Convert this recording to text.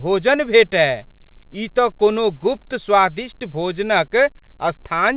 भोजन भेटय! ई तँ कोनो गुप्त स्वादिष्ट भोजनक स्थान